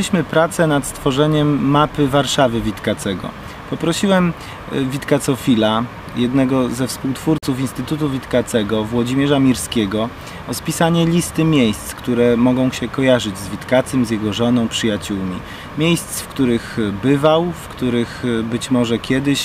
pracę nad stworzeniem mapy Warszawy Witkacego. Poprosiłem e, Witkacofila, jednego ze współtwórców Instytutu Witkacego, Włodzimierza Mirskiego, o spisanie listy miejsc, które mogą się kojarzyć z Witkacym, z jego żoną, przyjaciółmi. Miejsc, w których bywał, w których być może kiedyś